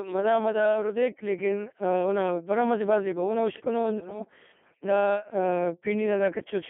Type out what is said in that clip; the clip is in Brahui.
مدان مدان رُدیک لیکن اونا بھرم سے بھاز زیباؤ اونا اُشکنو ہندنو دا پھینڈی نا دا کچوس